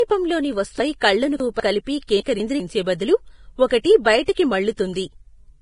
సమీపంలోని వస్తువుపై కళ్లను కలిపి కేంద్రీకరించే బదులు, ఒకటి బయటికి మళ్లుతుంది.